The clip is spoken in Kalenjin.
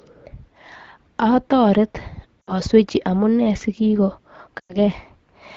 atoret oswechi amunee asikikokake